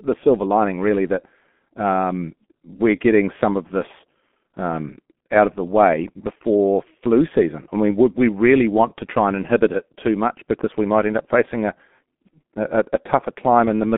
it the silver lining really that um, we're getting some of this um, out of the way before flu season? I mean, would we really want to try and inhibit it too much because we might end up facing a, a, a tougher climb in the middle